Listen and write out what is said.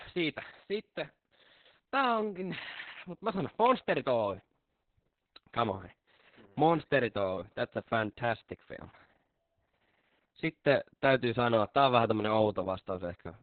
siitä. Sitten, tää onkin, mutta mä sanon, Monsterit Oy. Come on. Monsterit Oy, that's a fantastic film. Sitten täytyy sanoa, tää on vähän tämmönen outo vastaus ehkä,